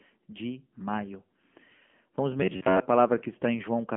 de maio. Vamos meditar a palavra que está em João